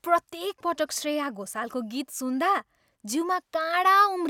प्रत्येक पटक श्रेया घोषालको गीत सुन्दा, जिउमा काँडा